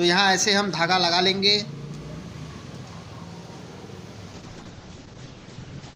तो यहाँ ऐसे हम धागा लगा लेंगे